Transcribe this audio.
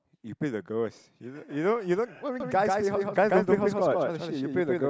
you play with the girls you know you know you know what you mean guys play hop~ guys don't play hopscotch what the shit you play with the girls